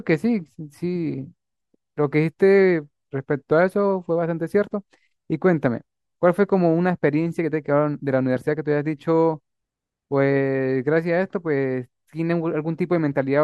que sí, sí, sí, lo que dijiste respecto a eso fue bastante cierto. Y cuéntame, ¿cuál fue como una experiencia que te quedaron de la universidad que te hayas dicho, pues gracias a esto, pues tienen algún tipo de mentalidad